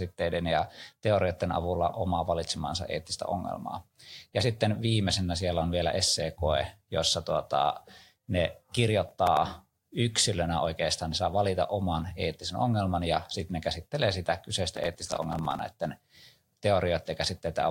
käsitteiden ja teorioiden avulla omaa valitsemansa eettistä ongelmaa. Ja sitten viimeisenä siellä on vielä esseekoe, jossa tuota, ne kirjoittaa yksilönä oikeastaan niin saa valita oman eettisen ongelman ja sitten ne käsittelee sitä kyseistä eettistä ongelmaa näiden teorioiden ja käsitteiden